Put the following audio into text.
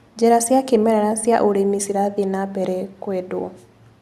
Njĩra cia kĩmerera cia ũrĩmi cirathi nambere kwendwo.